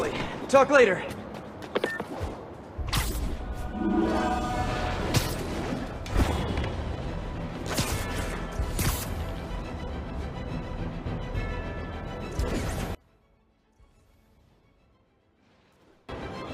Talk later.